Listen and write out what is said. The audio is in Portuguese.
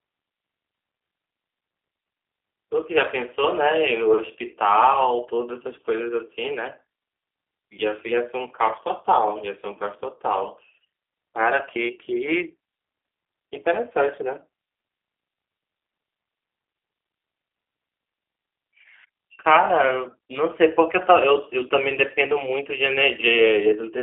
Tu que já pensou, né? O hospital, todas essas coisas assim, né? Ia, ia ser um caos total, ia ser um caos total. Cara, que, que interessante, né? Cara, eu não sei porque eu, ta- eu, eu também dependo muito de energia, de